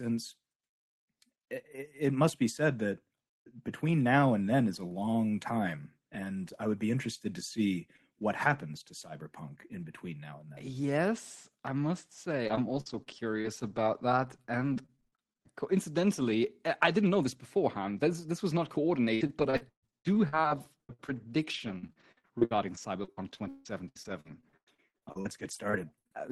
since it, it must be said that between now and then is a long time. And I would be interested to see what happens to cyberpunk in between now and then. Yes, I must say, I'm also curious about that. And coincidentally, I didn't know this beforehand. This, this was not coordinated, but I do have a prediction regarding Cyberpunk 2077. let's get started